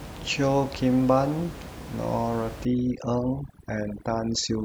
Cheo Kim Ban Norothy Ng and Tan Siew